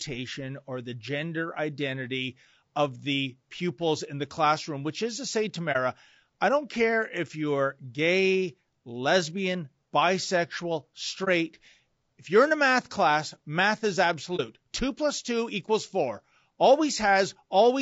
orientation or the gender identity of the pupils in the classroom? Which is to say, Tamara, I don't care if you're gay, lesbian, bisexual, straight. If you're in a math class, math is absolute. Two plus two equals four. Always has, always